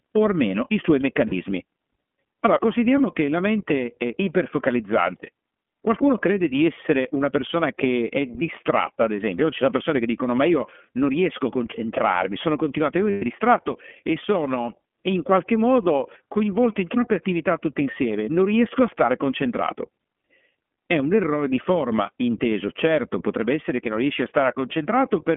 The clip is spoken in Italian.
o almeno i suoi meccanismi. Allora, consideriamo che la mente è iperfocalizzante, Qualcuno crede di essere una persona che è distratta, ad esempio. Ci sono persone che dicono: Ma io non riesco a concentrarmi, sono continuamente distratto e sono in qualche modo coinvolto in troppe attività tutte insieme. Non riesco a stare concentrato. È un errore di forma, inteso, certo, potrebbe essere che non riesci a stare concentrato per